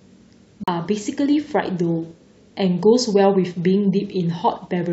are basically fried dough and goes well with being dipped in hot